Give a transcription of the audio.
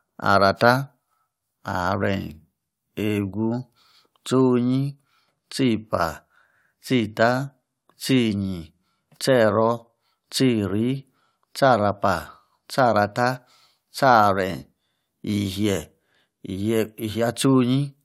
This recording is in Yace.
arata, arenyi egu tcheipa tcheita tchei nyi tchero tcheri tcharapa tcharata tcharanyi ishie ishie a'tchonyi